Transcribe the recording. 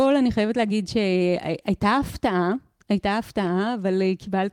אני חייבת להגיד שהייתה הפתעה. הייתה הפתעה, אבל אה, קיבלתי